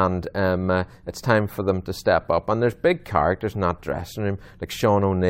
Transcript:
and um, uh, it's time for them to step up. And there's big characters in that dressing room, like Sean O'Neill,